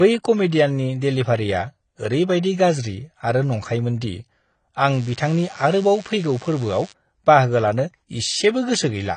बै कमेडियाननि डेलिभारिआ ओरैबायदि गाज्रि आरो नंखायमोन दि आं बिथांनि आरोबाव फैगौ फोर्बोआव बाहागो लानो इसेबो गोसो गैला!